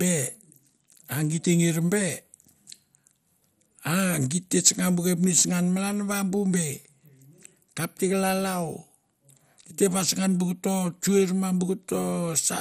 be, a gie te nger be a git te tsana bu kepneits ma ian va bu beh. Kap te ka lalau, gie te vasangan bu koto tsuir ma bu koto sah